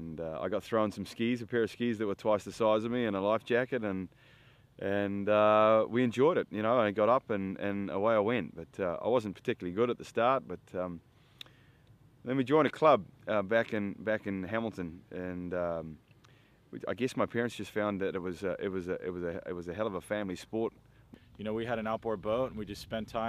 and uh, I got thrown some skis, a pair of skis that were twice the size of me, and a life jacket, and and uh, we enjoyed it. You know, I got up and, and away I went. But uh, I wasn't particularly good at the start. But um, then we joined a club uh, back in back in Hamilton, and um, I guess my parents just found that it was a, it was a, it was a, it was a hell of a family sport. You know, we had an outboard boat, and we just spent time